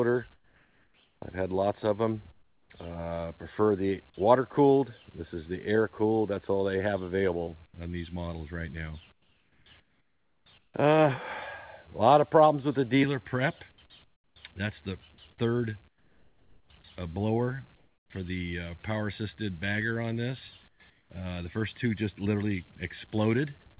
motor. I've had lots of them. Uh, prefer the water cooled. This is the air cooled. That's all they have available on these models right now. Uh, a lot of problems with the dealer prep. That's the third uh, blower for the uh, power assisted bagger on this. Uh, the first two just literally exploded,